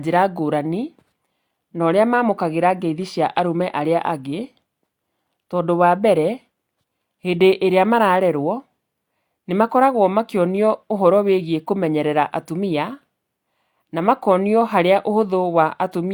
njĩra ngũrani, na ũrĩa mamũkagĩra ngeithi cia arũme arĩa angĩ, tondũ wa mbere hĩndĩ ĩrĩa mararerwo nĩ makoragwo makĩonio ũhoro wĩgiĩ kũmenyerera atumia na makonio harĩa ũhũthũ wa atumia